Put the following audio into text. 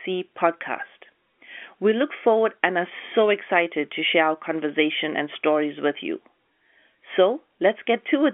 Podcast. We look forward and are so excited to share our conversation and stories with you. So let's get to it